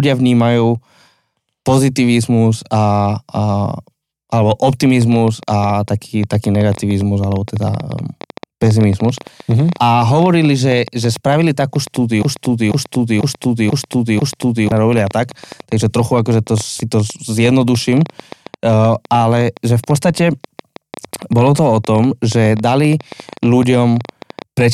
ľudia vnímajú pozitivizmus a, a alebo optimizmus a taký, taký negativizmus, alebo teda um, pesimizmus. Uh-huh. A hovorili, že, že spravili takú štúdiu, presne robili a tak, takže trochu akože to, si to zjednoduším, uh, ale že v podstate bolo to o tom, že dali ľuďom